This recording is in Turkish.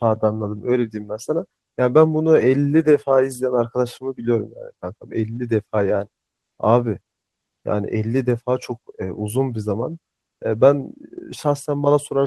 defa da anladım öyle diyeyim ben sana. Yani ben bunu 50 defa izleyen arkadaşımı biliyorum yani kankam. elli defa yani. Abi yani 50 defa çok e, uzun bir zaman. E, ben e, şahsen bana sorarsan